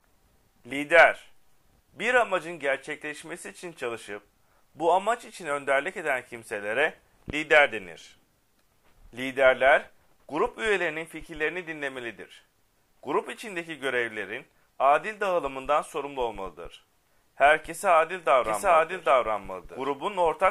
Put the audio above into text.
Lider, bir amacın gerçekleşmesi için çalışıp bu amaç için önderlik eden kimselere lider denir. Liderler, grup üyelerinin fikirlerini dinlemelidir. Grup içindeki görevlerin adil dağılımından sorumlu olmalıdır. Herkese adil davranmalıdır. Grubun ortak